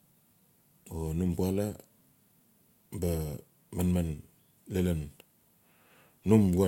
o num kwala ba manman lalan num woun